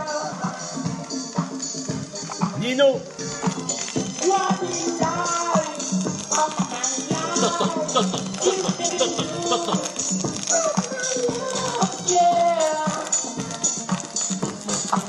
Nino. de